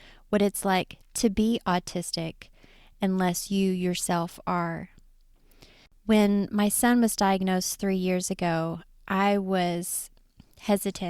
what it's like to be autistic unless you yourself are. When my son was diagnosed three years ago, I was hesitant